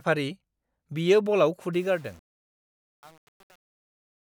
Referee! बियो बलआव खुदै गारदों। आं बेखौ दाङा!